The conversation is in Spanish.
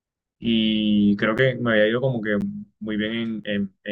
y creo que me había ido como que muy bien en, en, en